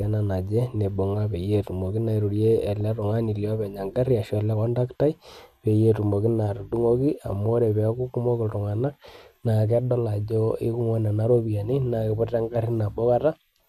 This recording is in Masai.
esiana naje, nibung'a peyie etumoki naa airorie ele tung'ani liopeny egarri ashu ele kontaktai, petumoki naa atudung'oki amu, ore peeku kumok iltung'anak naa kedol ajo ekumok nena ropiyiani na kiputa egarri nabo kata,